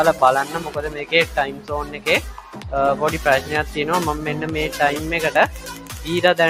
බලන්න මොකද මේකේ ටයිම් සෝන් එක පොඩි ප්‍රශ්නයක් තියෙනවා මම මෙන්න මේ ටයිම් එකට ඊට